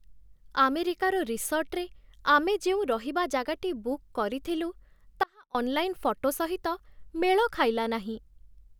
ଆମେରିକାର ରିସର୍ଟରେ ଆମେ ଯେଉଁ ରହିବା ଜାଗାଟି ବୁକ୍ କରିଥିଲୁ, ଅନ୍‌ଲାଇନ୍ ଫଟୋ ସହିତ ମେଳ ଖାଇଲା ନାହିଁ।